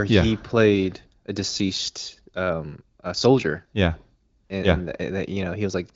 yeah. he played a deceased um, a soldier. Yeah, and, yeah. That, you know he was like